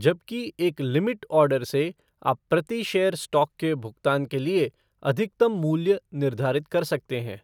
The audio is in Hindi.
जबकि एक लिमिट ऑर्डर से आप प्रति शेयर स्टॉक के भुगतान के लिए अधिकतम मूल्य निर्धारित कर सकते हैं।